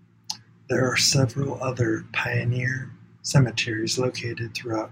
There are several other "pioneer" cemeteries located throughout